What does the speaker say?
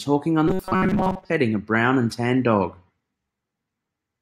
talking on the phone while petting a brown and tan dog.